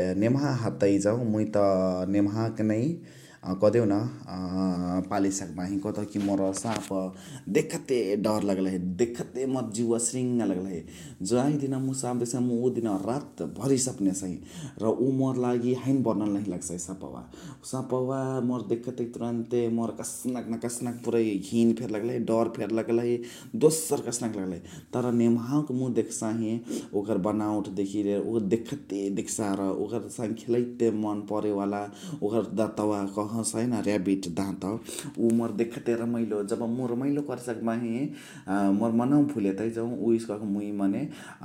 नेमहा हतइ जौ मुझ त नेमहाक नै कदेहु न पाले सकबही। कतउ कि मोर साप देखते डर लगलही देखते मोर जिउवा सिरिङग लगलही। जाही दिनवा मुझ साप देखसही मुइ उअ दिनवा रातभरि सपनेसही र उअ मोर लागि हैन बनल नहिया लगसइ सपावा। सपवा मोर देखतेक तुरून्ते मोर कसनक न कसनक पुरै घिन फेरि लगलही डर फेरि लगलही। दोसर कसनक लगलही। तर नेमहावाके मुइ देखसही, ओकर बनावट देखि लिएर उअ देखते देग्सार । ओकर साङे‌ खेलाइते मन परेवाला। ओकर दतवा कहसइ न र्याबिट दाँत उव मोर देखते रमाइलो । जब मुइ रमाइलो करे सकबही मोर मनवा भुलेतई जौ । उहेसे कहके मुइ मने